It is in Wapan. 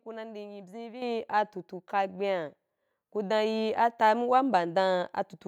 ku na ni ngipyi vii a tutu ka gbe’a ku dan yi atam wa mba dan a tutu